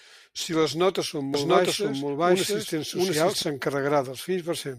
Si les notes són molt baixes, un assistent social s'encarregarà dels fills per